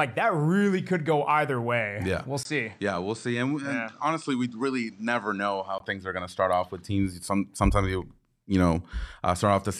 Like that really could go either way. Yeah, we'll see. Yeah, we'll see. And, yeah. and honestly, we really never know how things are going to start off with teams. Some sometimes you you know uh, start off the